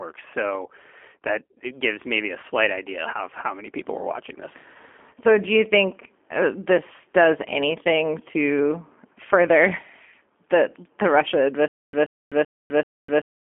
networks. So that gives maybe a slight idea of how many people were watching this. So, do you think uh, this does anything to further? the the Russia investigation, we